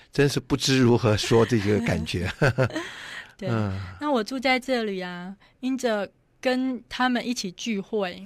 真是不知如何说这个感觉。对，那我住在这里啊，因着跟他们一起聚会，